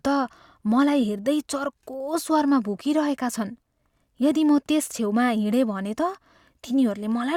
त मलाई हेर्दै चर्को स्वरमा भुकिरहेका छन्। यदि म त्यस छेउमा हिँडेँ भने त तिनीहरूले मलाई